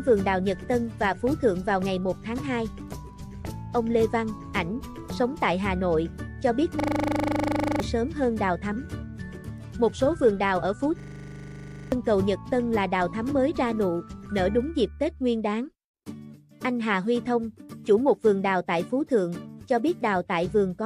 vườn đào Nhật Tân và Phú Thượng vào ngày 1 tháng 2. Ông Lê Văn, ảnh, sống tại Hà Nội, cho biết sớm hơn đào thắm. Một số vườn đào ở Phú chân cầu Nhật Tân là đào thắm mới ra nụ, nở đúng dịp Tết Nguyên Đán. Anh Hà Huy Thông, chủ một vườn đào tại Phú Thượng, cho biết đào tại vườn có